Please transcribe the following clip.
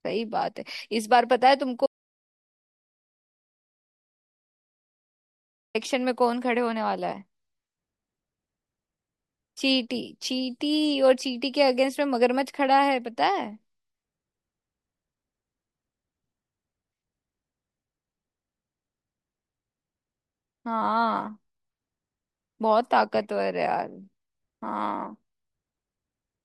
सही बात है इस बार पता है तुमको इलेक्शन में कौन खड़े होने वाला है चींटी चींटी और चींटी के अगेंस्ट में मगरमच्छ खड़ा है पता है हाँ बहुत ताकतवर है यार हाँ